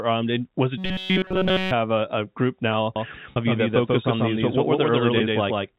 um, did, was it just you? Because I know you have a, a, group now of you that focus on these. But what were the early days like?